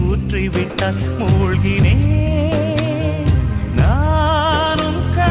ஊற்றிவிட்டாய் மூழ்கினேன்